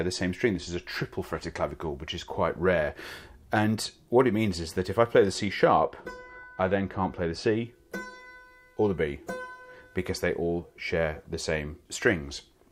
the same string. This is a triple fretted clavichord, which is quite rare. And what it means is that if I play the C sharp, I then can't play the C, or the B because they all share the same strings.